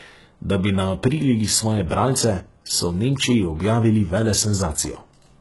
Da bi naaprilili svoje bralce, so v Nemčiji objavili velesenzacijo.